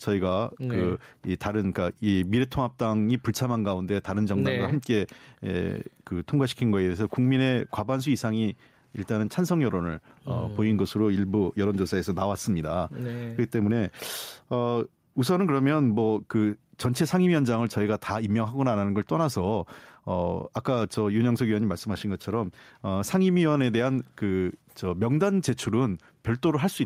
저희가 네. 그, 이 다른, 그니까 이 미래통합당이 불참한 가운데 다른 정당과 네. 함께 에, 예, 그 통과시킨 거에 대해서 국민의 과반수 이상이 일단은 찬성 여론을 어, 음. 보인 것으로 일부 여론조사에서 나왔습니다. 네. 그렇기 때문에 어, 우선은 그러면 뭐 그 전체 상임위원장을 저희가 다 임명하거나 안 하는 걸 떠나서 어 아까 저 윤영석 의원님 말씀하신 것처럼 어 상임위원에 대한 그 저 명단 제출은 별도로 할 수